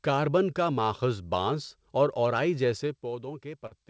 carbon کا ماخذ بانس اور اوارئی جیسے پودوں کے پتے